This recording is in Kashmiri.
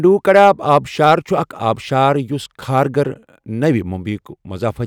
پنڈوکَڑا آبشار چھُ اکھ آبشار یُس کھارگھر، نٔوِی مُمبٮٔیٕک مضافٲتی